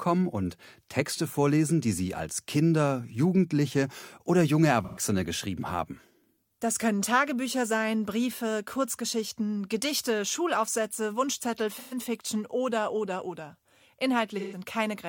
kommen und Texte vorlesen, die sie als Kinder, Jugendliche oder junge Erwachsene geschrieben haben. Das können Tagebücher sein, Briefe, Kurzgeschichten, Gedichte, Schulaufsätze, Wunschzettel, Fanfiction oder oder oder. Inhaltlich keine